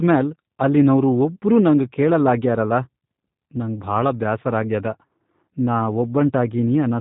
ಬಿಟ್ಮ್ಯಾಲ್ ಅಲ್ಲಿನೌರ್ ಒಬ್ರೂ ನಂಗ್ ಕೇಳಲ್ಲಾಗ್ಯಾರಲ, ನಂಗ್ ಭಾಳ ಬ್ಯಾಸರಾಗ್ಯಾದ ನಾ ಒಬ್ಬಂಟಾಗೀನಿ